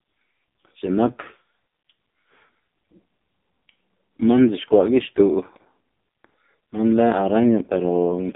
C̲h̲i nak man c̲h̲ixkwa' gixtu', man lë araña pero